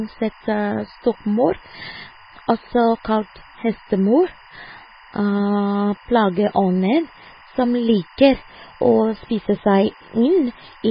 sett stokkmaur, også kalt hestemaur, plageånden som liker å spise seg inn